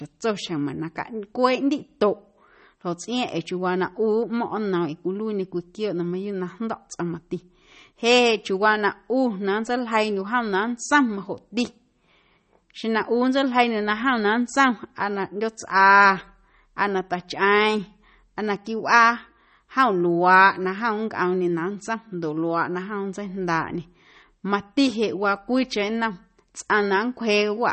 chaꞌtso xjeⁿ meiiⁿ na caꞌ cweꞌ ꞌndiꞌtoꞌ ljoꞌ tsꞌiaaⁿꞌ ee chiuuwaa na ꞌu nmo̱ⁿꞌ nnoom ee cwiluiiñe cwii quiooꞌ na mayuuꞌ na jndo̱ꞌ tsꞌom mati jeꞌ jeꞌ chiuuwaa na ꞌu na nntseiljeiindyuꞌ jom na nntsom majoꞌti xeⁿ na ꞌu nntseiljeiindyuꞌ jom na nntsom aa na ꞌndyootsꞌa aa na tachꞌeⁿ aa naquiiꞌ wꞌaa jom luaaꞌ na jom nncꞌoomñe na nntsom ndoꞌ luaaꞌ na jom nntseijndaaꞌñe mati jeꞌ waa cwiicheⁿ nnom tsꞌaⁿ na nncwjeeꞌ waꞌ.